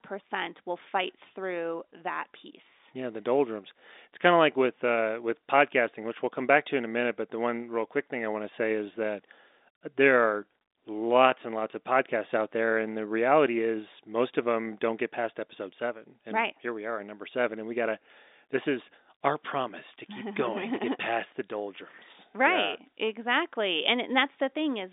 percent will fight through that piece. Yeah, the doldrums. It's kind of like with uh, with podcasting, which we'll come back to in a minute. But the one real quick thing I want to say is that uh, there are lots and lots of podcasts out there and the reality is most of them don't get past episode 7 and right. here we are in number 7 and we got to this is our promise to keep going to get past the doldrums right yeah. exactly and, and that's the thing is